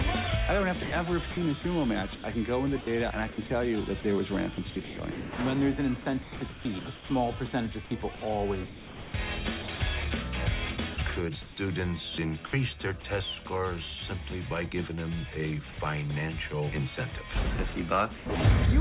I don't have to ever have seen a sumo match. I can go in the data and I can tell you that there was rampant cheating going on. When there's an incentive to cheat, a small percentage of people always will could students increase their test scores simply by giving them a financial incentive? 50 bucks? You